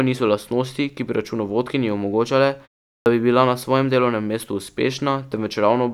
niso lastnosti, ki bi računovodkinji omogočale, da bi bila na svojem delovnem mestu uspešna, temveč ravno